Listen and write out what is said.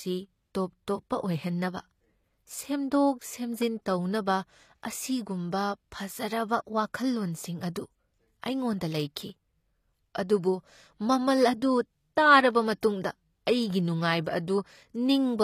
ꯇꯣꯞ ꯇꯣꯞꯄ ꯑꯣꯏꯍꯟꯅꯕ ꯁꯦꯝꯗꯣꯛ ꯁꯦꯝꯖꯤꯟ ꯇꯧꯅꯕ ꯑꯁꯤꯒꯨꯝꯕ ꯐꯖꯔꯕ ꯋꯥꯈꯜꯂꯣꯟꯁꯤꯡ ꯑꯗꯨ ꯑꯩꯉꯣꯟꯗ ꯂꯩꯈꯤ, ꯑꯗꯨꯕꯨ ꯃꯃꯜ ꯑꯗꯨ ꯇꯥꯔꯕ ꯃꯇꯨꯡꯗ ꯑꯩꯒꯤ ꯅꯨꯡꯉꯥꯏꯕ ꯑꯗꯨ ꯅꯤꯡꯕ